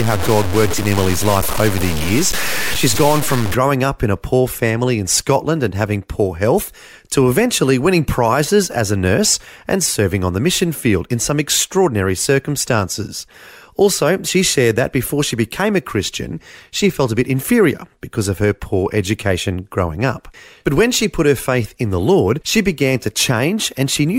how God worked in Emily's life over the years. She's gone from growing up in a poor family in Scotland and having poor health to eventually winning prizes as a nurse and serving on the mission field in some extraordinary circumstances. Also, she shared that before she became a Christian, she felt a bit inferior because of her poor education growing up. But when she put her faith in the Lord, she began to change and she knew